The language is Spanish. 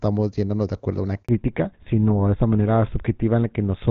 estamos yéndonos de acuerdo a una crítica, sino a esa manera subjetiva en la que nosotros